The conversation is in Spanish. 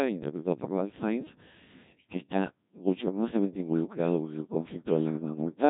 interpretado por Ralph Fiennes, que está bochornosamente involucrado con el conflicto del arma mortal,